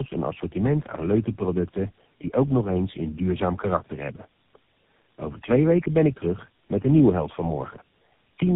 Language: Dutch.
een assortiment aan leuke producten die ook nog eens een duurzaam karakter hebben. Over twee weken ben ik terug met een nieuwe held van morgen. Tiemen